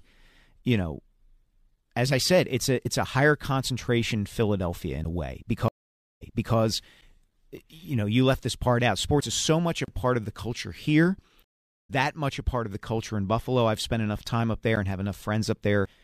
you know, as I said, it's a it's a higher concentration Philadelphia in a way because you know, you left this part out. Sports is so much a part of the culture here. that much a part of the culture in Buffalo. I've spent enough time up there and have enough friends up there